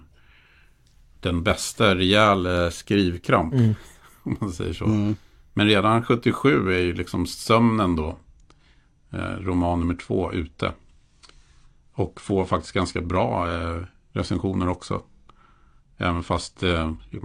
den bästa rejäl skrivkramp. Mm. Om man säger så. Mm. Men redan 77 är ju liksom sömnen då, eh, roman nummer två, ute. Och får faktiskt ganska bra recensioner också. Även fast eh,